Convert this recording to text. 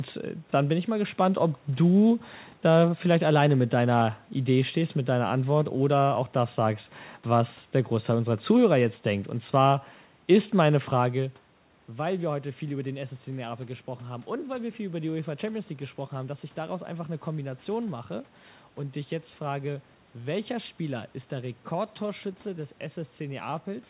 äh, dann bin ich mal gespannt, ob du da vielleicht alleine mit deiner Idee stehst, mit deiner Antwort oder auch das sagst, was der Großteil unserer Zuhörer jetzt denkt. Und zwar ist meine Frage, weil wir heute viel über den SSC Neapel gesprochen haben und weil wir viel über die UEFA Champions League gesprochen haben, dass ich daraus einfach eine Kombination mache und dich jetzt frage, welcher Spieler ist der Rekordtorschütze des SSC Neapels